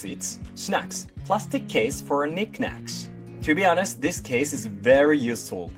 receipts, snacks, plastic case for knickknacks. To be honest, this case is very useful,